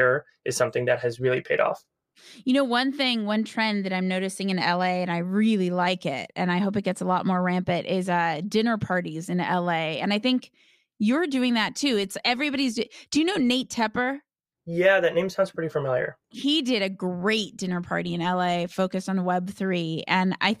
here is something that has really paid off. You know, one thing, one trend that I'm noticing in LA, and I really like it, and I hope it gets a lot more rampant, is uh, dinner parties in LA. And I think you're doing that too. It's everybody's. Do you know Nate Tepper? Yeah, that name sounds pretty familiar. He did a great dinner party in LA focused on Web3 and I